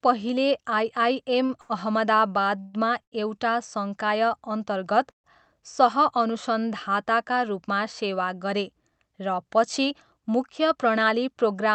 पहिले आइआइएम अहमदाबादमा एउटा सङ्कायअन्तर्गत सह अनुसन्धाताका रूपमा सेवा गरे र पछि मुख्य प्रणाली